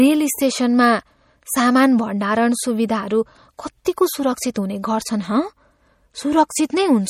Rail स्टेसनमा सामान भण्डारण सुविधाहरू कतिको सुरक्षित हुने गर्छन् हँ? सुरक्षित नै हुन्छ